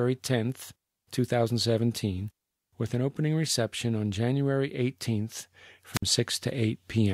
10th, 2017, with an opening reception on January 18th from 6 to 8 p.m.